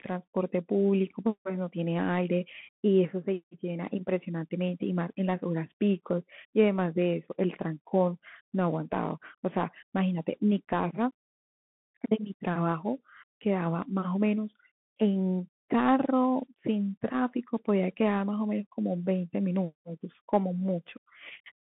transporte público, pu- pues no tiene aire y eso se llena impresionantemente y más en las horas picos y además de eso, el trancón no aguantaba. O sea, imagínate, mi casa de mi trabajo quedaba más o menos en carro, sin tráfico, podía quedar más o menos como 20 minutos, como mucho.